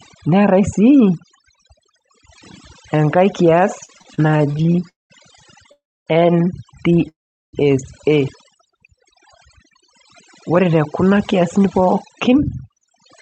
Neetae si enkae kias naji NTSA. Ore tekuna kiasin pookin,